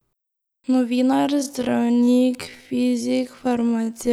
Novinar, zdravnik, fizik, farmacevt,